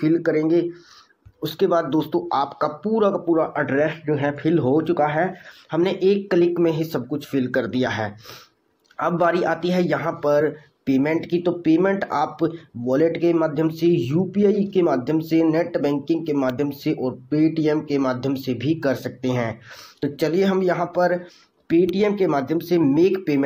fill करेंगे उसके बाद दोस्तों आपका पूरा का पूरा एड्रेस जो है फिल हो चुका है हमने एक क्लिक में ही सब कुछ फिल कर दिया है अब बारी आती है यहाँ पर पेमेंट की तो पेमेंट आप वॉलेट के माध्यम से यूपीआई के माध्यम से नेट बैंकिंग के माध्यम से और पेटीएम के माध्यम से भी कर सकते हैं तो चलिए हम यहाँ पर पेटीएम के माध्यम से मेक